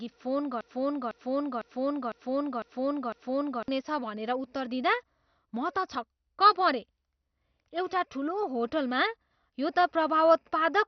Phone आइपुग्नेछ भनेर उत्तर दिँदा म त छक्क परेँ। एउटा ठुलो होटलमा यो त प्रभावोत्पादक